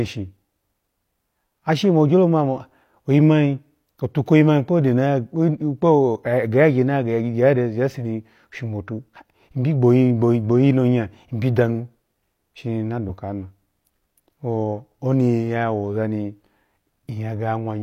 meneshi, ashe gyo mo oya motu koyi moni kponi oyageyagye dase ni shomotu ibigbo yi gboyi monya shibi danu shini nadokanu, oni ya woza ni ya mwanyi